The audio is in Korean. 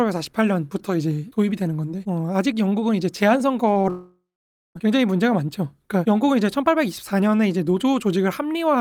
1848년부터 이제 도입이 되는 건데 어, 아직 영국은 이제 제한 선거를 굉장히 문제가 많죠. 그러니까 영국은 이제 1824년에 이제 노조 조직을 합리화하는